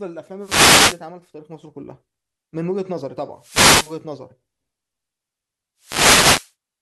الافلام الكوميدي اللي اتعملت في تاريخ مصر كلها من وجهة نظري طبعا من وجهة نظري